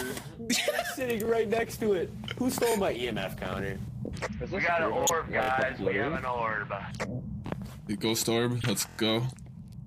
a picture. sitting right next to it. Who stole my EMF counter? We got an orb, guys. We have an orb. The ghost orb. Let's go.